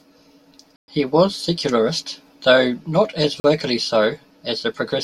It was secularist, though not as vocally so as the Progressive